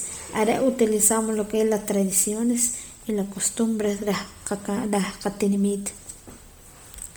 are' utilizamos lo ke es la tradiciones y la costumbres reh qaka' reh qatinimiit